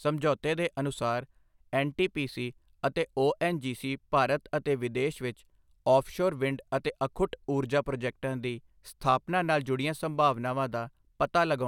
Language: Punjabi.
ਸਮਝੌਤੇ ਦੇ ਅਨੁਸਾਰ, ਐੱਨਟੀਪੀਸੀ ਅਤੇ ਓਐੱਨਜੀਸੀ ਭਾਰਤ ਅਤੇ ਵਿਦੇਸ਼ ਵਿੱਚ ਔਫਸ਼ੋਰ ਵਿੰਡ ਅਤੇ ਅਖੁੱਟ ਊਰਜਾ ਪ੍ਰੋਜੈਕਟਾਂ ਦੀ ਸਥਾਪਨਾ ਨਾਲ ਜੁੜੀਆਂ ਸੰਭਾਵਨਾਵਾਂ ਦਾ ਪਤਾ